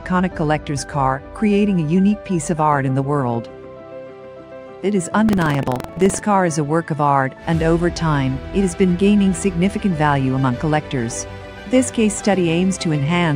iconic collector's car, creating a unique piece of art in the world. It is undeniable, this car is a work of art, and over time, it has been gaining significant value among collectors. This case study aims to enhance,